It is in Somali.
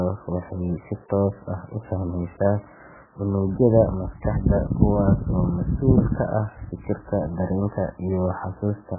waxay si toos ah u saameysaa unugyada maskaxda kuwaas oo masuul ka ah fikirka dareenka iyo xusuusta